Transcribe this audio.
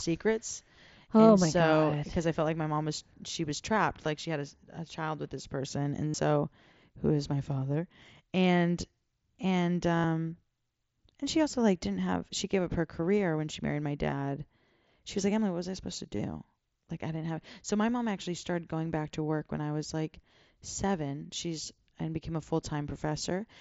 secrets. Oh and my so, god! Because I felt like my mom was she was trapped, like she had a, a child with this person, and so who is my father, and and um, and she also like didn't have she gave up her career when she married my dad. She was like Emily, what was I supposed to do? Like I didn't have so my mom actually started going back to work when I was like seven. She's and became a full time professor